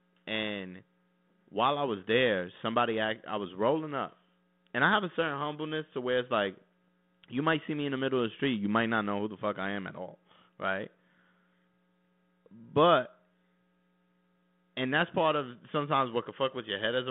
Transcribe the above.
and while I was there, somebody act, I was rolling up, and I have a certain humbleness to where it's like, you might see me in the middle of the street, you might not know who the fuck I am at all, right? But and that's part of sometimes what can fuck with your head as a